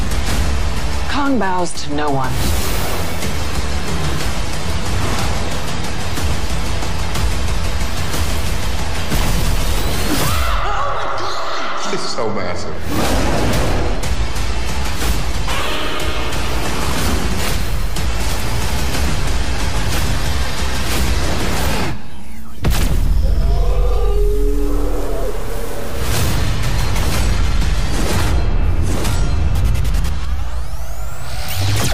Kong bows to no one. Oh my God! It's so massive.